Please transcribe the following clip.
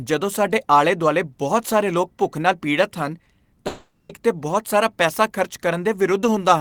ਜਦੋਂ ਸਾਡੇ ਆਲੇ ਦੁਆਲੇ ਬਹੁਤ ਸਾਰੇ ਲੋਕ ਭੁੱਖ ਨਾਲ ਪੀੜਤ ਹਨ ਤਾਂ 'ਤੇ ਬਹੁਤ ਸਾਰਾ ਪੈਸਾ ਖ਼ਰਚ ਕਰਨ ਦੇ ਵਿਰੁੱਧ ਹੁੰਦਾ